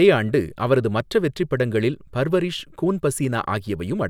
ஆண்டு அவரது மற்ற வெற்றிப் படங்களில் பர்வரிஷ், கூன் பசினா ஆகியவையும்